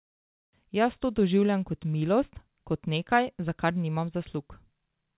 Jaz to doživljam kot milost, kot nekaj, za kar nimam zaslug.